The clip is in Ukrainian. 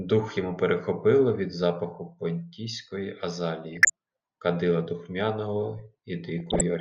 Дух йому перехопило від запаху понтійської азалії, кадила духмяного і дикої